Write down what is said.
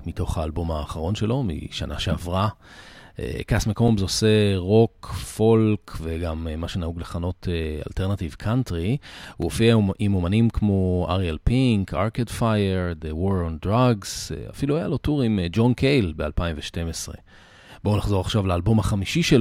מתוך האלבום האחרון שלו, משנה שעברה. אה, קאס מקומס עושה רוק, פולק וגם אה, מה שנהוג לכנות אלטרנטיב קאנטרי. הוא הופיע עם אומנים כמו אריאל פינק, ארקד פייר, The War on Drugs, אפילו היה לו טור עם ג'ון קייל ב-2012. בואו נחזור עכשיו לאלבום החמישי שלו